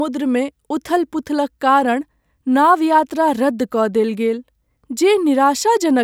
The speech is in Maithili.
समुद्रमे उथल पुथलक कारण नाव यात्रा रद्द कऽ देल गेल, जे निराशाजनक